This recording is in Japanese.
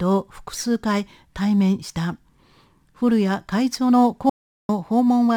と複数回対面した。古谷会長の今の訪問は